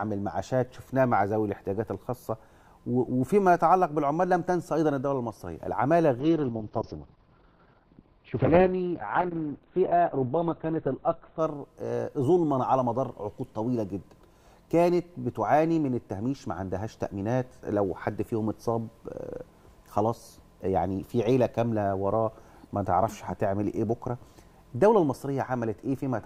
المعاشات شفناه مع ذوي الاحتياجات الخاصه وفيما يتعلق بالعمال لم تنسى ايضا الدوله المصريه العماله غير المنتظمه شوف كلامي عن فئه ربما كانت الاكثر آه، ظلما على مدار عقود طويله جدا كانت بتعاني من التهميش ما عندهاش تامينات لو حد فيهم اتصاب آه، خلاص يعني في عيله كامله وراه ما تعرفش هتعمل ايه بكره الدوله المصريه عملت ايه فيما